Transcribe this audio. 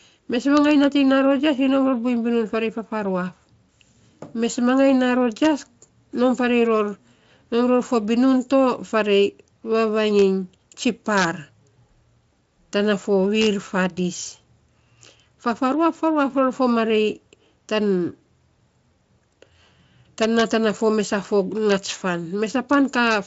Mes mangai nating na ror jias ri nom ror buiny binun faarei fafaruaf. Mes mangai naa ror jias nom faarei ror, nom ror fo binun to faarei vavainy iny tsipaar tana fo viir fadis. Fafaruaf faruaf ror fo marei, tan tan naatana fo mes ngats gan, masapa ka